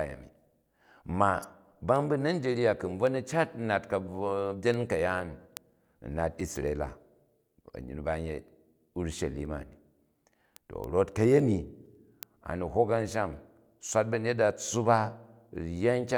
kayemi. Ma bambu nijerya ku̱ bvo ni cat n nat ka̱byen ka̱yaan, n nat isreila a̱nyyi nu ba n yei urushelima ni. Kot kayemi a ni hok an cham, swat ba̱nyet a, tssup a, u̱ yya nkyang